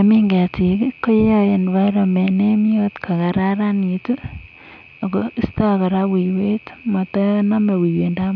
ngemin ketik ko yaei environment kokaranit ak koistoi uiywet